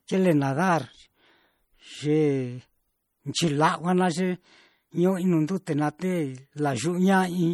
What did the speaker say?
kile nadar ye chila'wa naá ye ño'oi nuu ndute naá te layu'uñai.